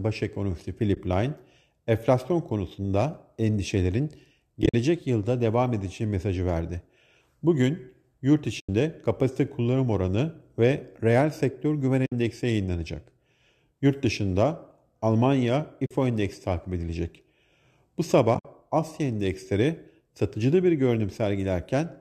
Baş Ekonomisti Philip Lane, enflasyon konusunda endişelerin gelecek yılda devam edeceği mesajı verdi. Bugün yurt içinde kapasite kullanım oranı ve reel sektör güven endeksi yayınlanacak. Yurt dışında Almanya IFO endeksi takip edilecek. Bu sabah Asya endeksleri satıcılı bir görünüm sergilerken